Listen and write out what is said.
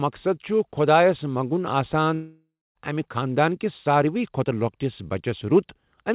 مقصد چُھ خۄدایس منٛگُن آسان اَمہِ خانٛدان کِس سارِوٕے کھۄتہٕ لۄکٹِس بَچس رُت،